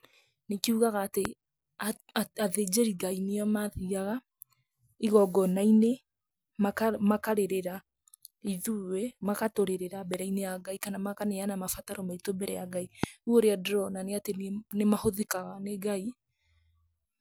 nĩ kiugaga atĩ athĩnjĩri Ngai nĩo mathiaga igongona-inĩ makarĩrĩra ithuĩ, magatũrĩrĩra mbere-inĩ ya Ngai kana makaneana mabataro maitũ mbere ya Ngai. Rĩu ũrĩa ndĩrona nĩ atĩ nĩ mahũthĩkaga nĩ Ngai